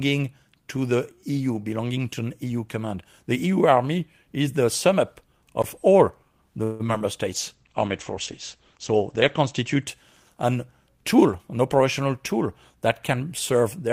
to the EU, belonging to an EU command. The EU army is the sum up of all the member states' armed forces. So they constitute an tool, an operational tool that can serve their